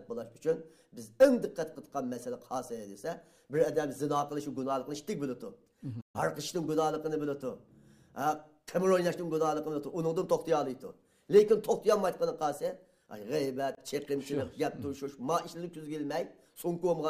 bo'lish uchun biz eng diqqat qilgan masala qaysi desa bir odam zino qilishi gunohlik qilishdik biladi harqishning gunohligini biladi qimir o'ynashning gunohligini biladi unidan to'xtay oladi lekin to'xtayolmayotgani qaysi g'aybat cheqinchilik gap turishish maishlik tuzilmay so'nggi o'mg'aniki